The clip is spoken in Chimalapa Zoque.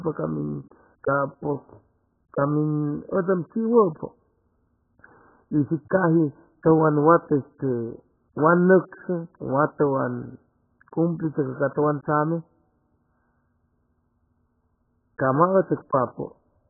ca min ʉd ʉm chiwʉpʉ y shi caji tʉwan wat este wa nʉcsʉ wa ʉwan cumplichʉcʉ ca tʉwan tzame ca maʉchʉcpapʉ